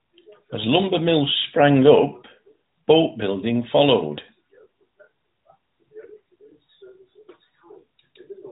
As lumber mills sprang up, boat building followed.